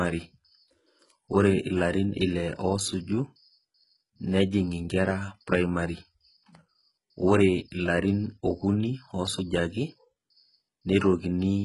ore ilarin ile oo suju nejing' inkera pirimari ore aitoki ilarin okuni oosujaki nejing'